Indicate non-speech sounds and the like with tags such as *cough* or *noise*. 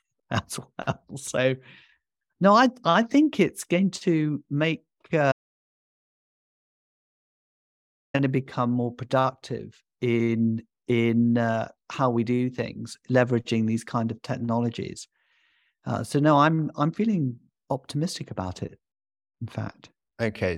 *laughs* as well. So, no, I I think it's going to make uh, going to become more productive in in uh, how we do things, leveraging these kind of technologies. Uh, so no, I'm I'm feeling optimistic about it. In fact, okay,